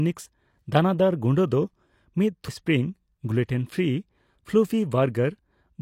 organics ᱫᱟᱱᱟᱫᱟᱨ ᱜᱩᱰᱟᱹ ᱫᱚ ᱢᱤᱛ ᱥᱯᱨᱤᱝ ᱜᱞᱩᱴᱮᱱ ᱯᱷᱨᱤ ᱯᱷᱞᱩᱯᱷᱯᱷᱤ ᱵᱟᱨᱜᱟᱨ